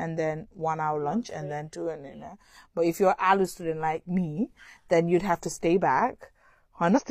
and then one hour lunch and then two and then uh, but if you're ALU student like me then you'd have to stay back Hana. hostel